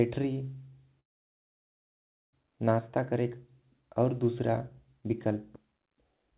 थियेटरी नाश्ता करे। आऊ दूसरा विकल्प